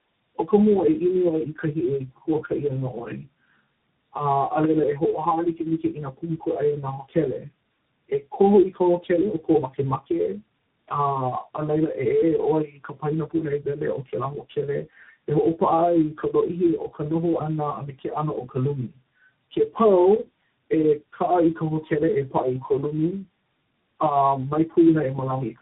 ʻO ka mua e ʻimi ʻoe i kahi e huakaʻi ana ʻoe. uh a laila e hoʻohālikelike i nā kumu kūʻai o nā hōkele. E koho i ka hōkele o kou makemake. uh a laila e ʻeʻe ʻoe i ka pena punaewele o kēlā hōkele e hoʻopaʻa ai i ka lōʻihi o ka noho ʻana a me ke ʻano o ka lumi. Ke pau e kaʻa i ka hōkele e hoʻopaʻa ai i ka lumi. a mai poina e mālama i